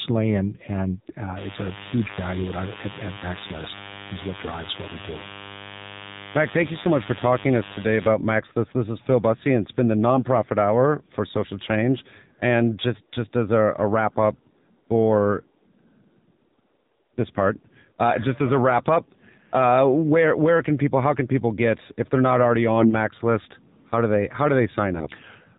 personally, and and uh, it's a huge value at, our, at, at Mac's List is what drives what we do. Mac, thank you so much for talking to us today about Mac's List. This is Phil Busse, and it's been the nonprofit hour for social change. And just just as a, a wrap up for this part, uh, just as a wrap up, uh, where where can people? How can people get if they're not already on Mac's List? How do they how do they sign up?